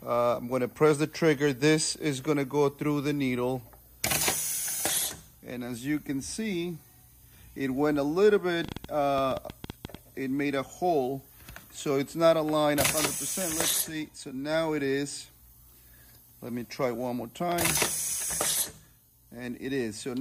uh, I'm gonna press the trigger. This is gonna go through the needle. And as you can see, it went a little bit, uh, it made a hole. So it's not aligned 100%. Let's see. So now it is. Let me try one more time. And it is. So